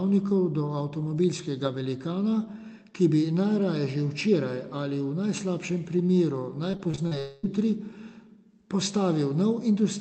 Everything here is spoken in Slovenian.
državnikov do avtomobilskega velikana, ki bi najraje že včeraj ali v najslabšem primeru najpozneje jutri postavil nov